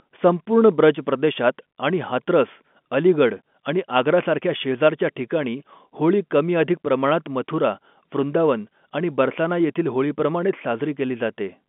संपूर्ण ब्रज प्रदेशात आणि हातरस, अलीगढ आणि आग्रासारख्या शेजारच्या ठिकाणी, होळी कमी अधिक प्रमाणात मथुरा, वृंदावन आणि बरसाना येथील होळीप्रमाणेच साजरी केली जाते.